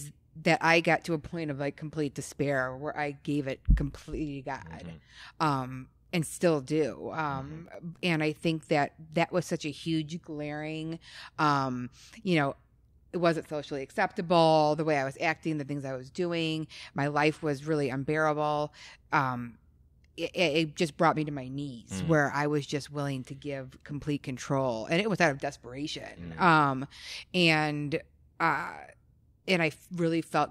that I got to a point of like complete despair where I gave it completely God. Mm-hmm. Um, and still do. Um, mm-hmm. And I think that that was such a huge glaring, um, you know, it wasn't socially acceptable the way i was acting the things i was doing my life was really unbearable um, it, it, just brought me to my knees mm. where I was just willing to give complete control. And it was out of desperation. Mm. Um, and, uh, and I really felt